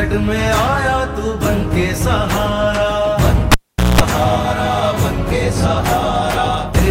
संकट में आया तू बन के सहारा बन सहारा बन के सहारा